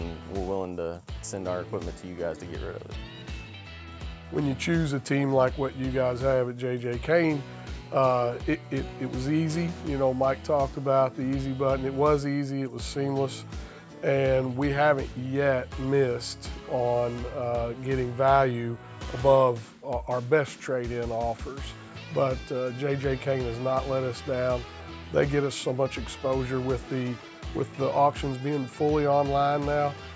we're willing to send our equipment to you guys to get rid of it. When you choose a team like what you guys have at JJ Kane, uh, it, it, it, was easy. You know, Mike talked about the easy button. It was easy, it was seamless, and we haven't yet missed on uh, getting value above uh, our best trade-in offers. But uh, J.J. Kane has not let us down. They get us so much exposure with the, with the auctions being fully online now.